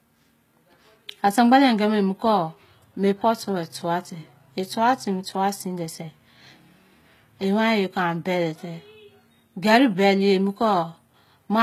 igeri gbolo wai ye mu the owai